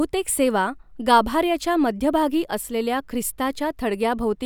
बहुतेक सेवा गाभाऱ्याच्या मध्यभागी असलेल्या ख्रिस्ताच्या थडग्याभोवती